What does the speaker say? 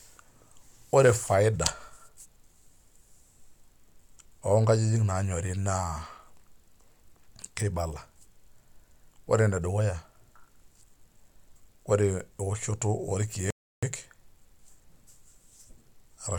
Ore faida onkajijik nanyori naa, kibala. Ore enedukuya, ore ewoshoto orkeek,